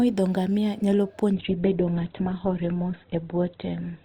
moidho ngamia nyalo puonjri bedo ng'at ma hore mos e bwo tem.